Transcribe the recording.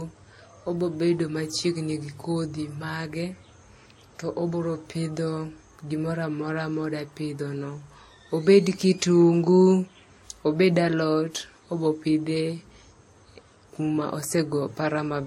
obo bedo machiegni gi kodhi mage to obro pidho gimora mora moda pidho no obed kitungu, obed alot, obo pidhe kuma osego opara